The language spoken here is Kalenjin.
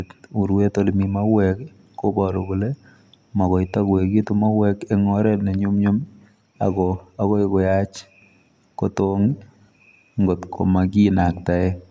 urwet olemi mauwek kobooru kole makoitakoyeekitun mauwek en oret nenyumnyum, ako akoi kotong angot konakinaktaen.